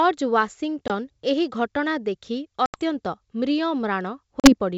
George Washington ଏହି ଘଟଣା ଦେଖି ଅତ୍ୟନ୍ତ ମ୍ରିୟମ୍ରାଣ ହୋଇପଡ଼ିଲେ